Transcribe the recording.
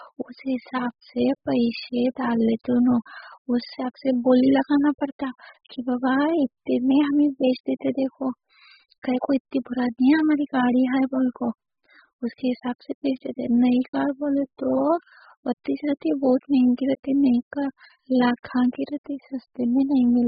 اس حساب سے پیسے ڈال لیتے انہوں۔ اسی حساب سے بولی لگانا پڑتا کہ بابا اتنے میں ہمیں بیچ دے۔ دیکھو کائیں کوں اتنی برا نہیں ہے ہماری کاری، اس کے حساب سے بیچ دیتے۔ نئی کار بولے تو بہت مہنگی رہتی، نئی کار لاکھوں کی رہتی، سستے میں نہیں